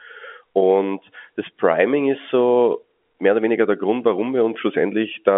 Und das Priming ist so mehr oder weniger der Grund, warum wir uns schlussendlich